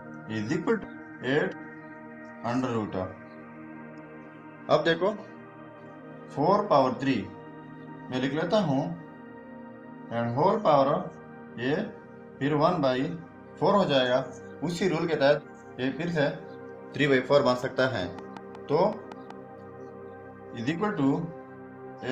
is equal eight under root of अब देखो four power three मैं लिख लेता हूँ एंड होल पावर ये फिर वन बाई फोर हो जाएगा उसी रूल के तहत ये फिर से थ्री बाई फोर बन सकता है तो इज इक्वल टू